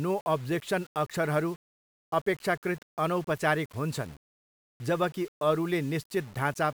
no objection अक्षरहरू अपेक्षाकृत अनौपचारिक हुन्छन्, जबकि अरूले निश्चित ढाँचा